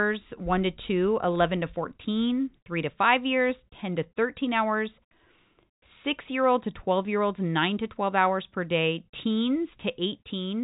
1 to 2, 11 to 14, 3 to 5 years, 10 to 13 hours. Six year old to 12 year olds, 9 to 12 hours per day. Teens to 18,